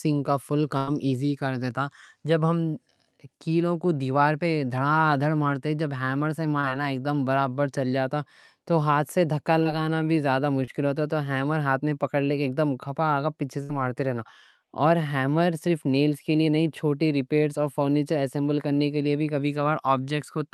کا فل کام ایزی کر دیتا۔ جب ہم کیلوں کو دیوار پہ دھڑا دھڑ مارتے، جب ہیمر سے مارنا اکدام برابر چل جاتا تو ہاتھ سے دھکا لگانا بھی زیادہ مشکل ہوتا۔ تو ہیمر ہاتھ میں پکڑ لے کے اکدام گھپا گھپ پچھے سے مارتے رہنا۔ اور ہیمر صرف نیلز کے لیے نہیں، چھوٹی ریپیٹس اور فرنیچر اسیمبل کرنے کے لیے بھی، کبھی کبھار آبجیکس کو